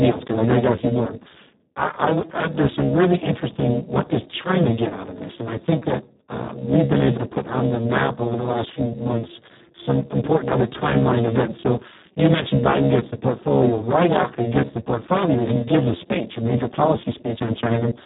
deals, because I know you got a few more, I, I uh, there's some really interesting. What does China get out of this? And I think that uh, we've been able to put on the map over the last few months some important other timeline events. So you mentioned Biden gets the portfolio. Right after he gets the portfolio, he gives a speech, a major policy speech on China,